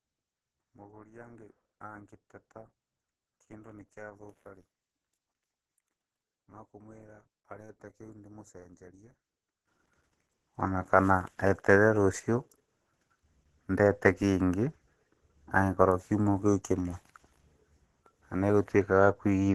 Mũgũri angĩteta kĩndũ nĩgĩathũka rĩ, no kũmwĩra arehe ndĩmũcenjerie ona kana eterere rũciũ ndehe kĩngĩ angĩkorwo kiuma kĩu kĩmwe. Na gĩtuĩkaga gĩa